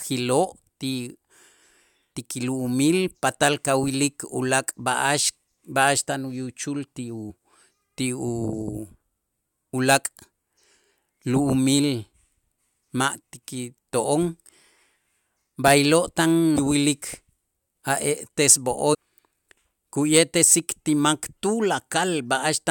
kajiloo' ti ti kilu'umil patal kawilik ulaak' b'a'ax, b'a'ax tan uyuchul ti u ti ulaak' lu'umil ma' ti kito'on b'aylo' tan kiwilik a' e'tes b'o'oy kuye'tesik ti mak tulakal b'a'ax